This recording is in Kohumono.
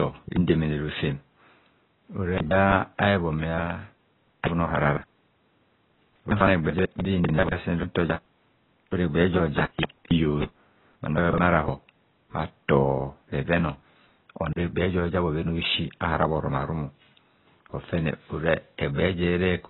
ora hebhome a ihuhun a'hivun oharara, bhator bheven ora egba jo jar bheven a'osi ara bherum arum ofene ora egba jere